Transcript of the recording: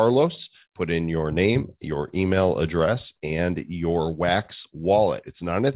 Carlos, put in your name, your email address, and your wax wallet. It's not an